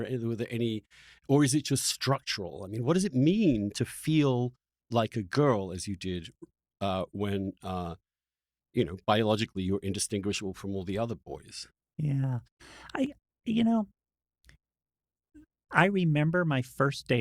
were there any, or is it just structural? I mean, what does it mean to feel like a girl as you did uh, when, uh, you know, biologically you're indistinguishable from all the other boys? Yeah, I, you know, I remember my first day